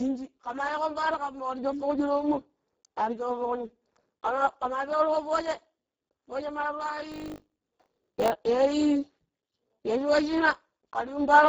dinii khama yii khon pbaaro khmmar schoffok chju ta weem mom aari schof fok chjum khama khama, pekkgru kho foochjee, foochjee maar riwaa ii ya, ya i ya chju wachii na khara yuum pbaaro